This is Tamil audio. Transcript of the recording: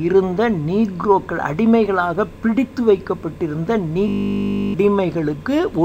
இருந்த நீக்ரோக்கள் அடிமைகளாக பிடித்து வைக்கப்பட்டிருந்த நீக்ரோ அடிமைகளுக்கு